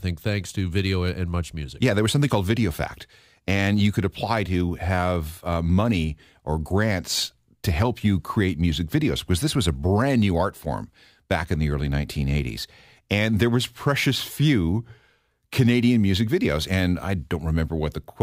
think, thanks to video and much music. Yeah, there was something called Video Fact, and you could apply to have uh, money or grants to help you create music videos because this was a brand new art form back in the early 1980s and there was precious few Canadian music videos, and I don't remember what the quota